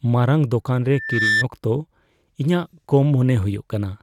ᱢᱟᱨᱟᱝ ᱫᱳᱠᱟᱱ ᱨᱮ ᱠᱤᱨᱤᱧ ᱚᱠᱛᱚ ᱤᱧᱟᱹᱜ ᱠᱚᱢ ᱢᱚᱱᱮ ᱦᱩᱭᱩᱜ ᱠᱟᱱᱟ ᱾